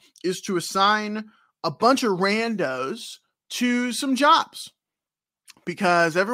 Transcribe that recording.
is to assign a bunch of randos to some jobs. Because everyone